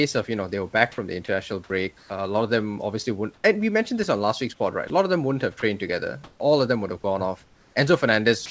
case of you know they were back from the international break? Uh, a lot of them obviously wouldn't, and we mentioned this on last week's pod, right? A lot of them wouldn't have trained together. All of them would have gone off. Enzo Fernandez